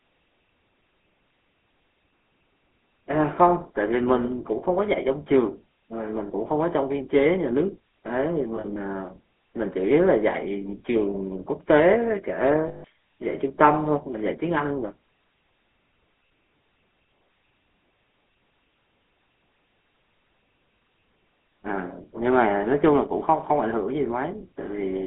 À không, tại vì mình cũng không có dạy trong trường, mình mình cũng không có trong biên chế nhà nước. Đấy thì mình à, mình chủ yếu là dạy trường quốc tế với cả dạy trung tâm thôi, mình dạy tiếng Anh mà. À, nhưng mà nói chung là cũng không không ảnh hưởng gì mấy, tại vì